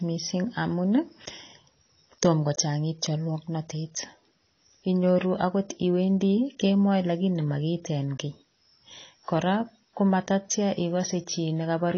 mising amun tom kochang'it cholwoknotet. Inyoru agot iwendi kemoe lakini magiiten kiy. Kora ko matatya igose chi ne koboriis